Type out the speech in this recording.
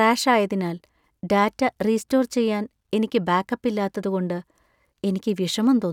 ക്രാഷായതിനാൽ, data restore ചെയ്യാൻ എനിക്ക് backup ഇല്ലാത്തതുകൊണ്ട് എനിക്ക് വിഷമം